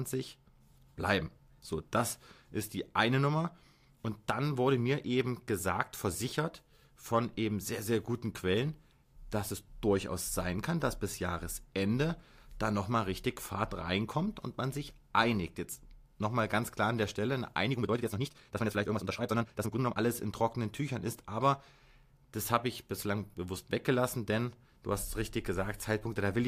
bleiben. So, das ist die eine Nummer. Und dann wurde mir eben gesagt, versichert, von eben sehr, sehr guten Quellen, dass es durchaus sein kann, dass bis Jahresende da nochmal richtig Fahrt reinkommt und man sich einigt. Jetzt nochmal ganz klar an der Stelle, eine Einigung bedeutet jetzt noch nicht, dass man jetzt vielleicht irgendwas unterschreibt, sondern dass im Grunde genommen alles in trockenen Tüchern ist. Aber das habe ich bislang bewusst weggelassen, denn du hast es richtig gesagt, Zeitpunkte, da will